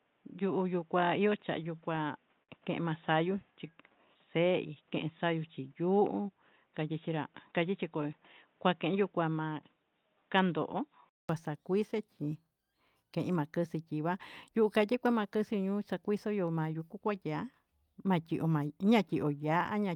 yu'u yukua io cha'an yukua ke'en ma sayu chi se'i ke'en chiyu'u katyi chira katyi chi kora kua ke'i yukua ma kando'o kua sakuisechi ke'i ma k+s+ tyiva yu'u katyi kue ma k+s+ nu sakuisoyo ma yuku kuatya ma tyiyo ña tyiyo ya'a